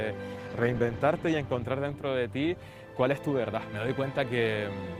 reinventarte y encontrar dentro de ti cuál es tu verdad. Me doy cuenta que